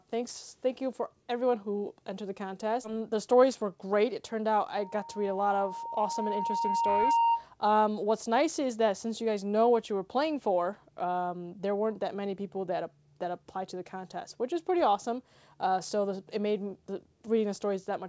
thanks, thank you for everyone who entered the contest. Um, the stories were great. It turned out I got to read a lot of awesome and interesting stories. Um, what's nice is that since you guys know what you were playing for, um, there weren't that many people that that applied to the contest, which is pretty awesome. Uh, so the, it made the, reading the stories that